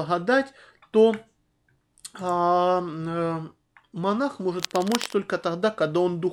благодать, то а, а, монах может помочь только тогда, когда он